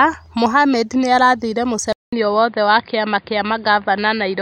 Mohamed nĩ arathiire mũcemanio wothe wa kĩama kĩa mangavana Nairobi.